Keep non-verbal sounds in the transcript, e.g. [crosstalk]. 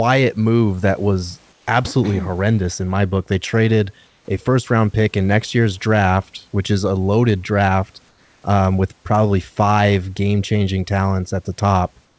quiet move that was absolutely [clears throat] horrendous in my book. They traded a first round pick in next year's draft, which is a loaded draft um, with probably five game changing talents at the top